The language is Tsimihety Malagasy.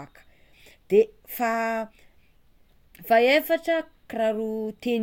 de faha- faefatra kiraro